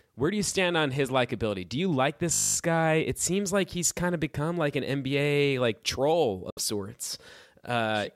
where do you stand on his likability? Do you like this guy? It seems like he's kind of become like an NBA like troll of sorts. Uh,